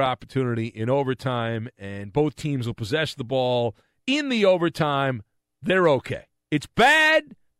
opportunity in overtime, and both teams will possess the ball in the overtime. They're okay. It's bad,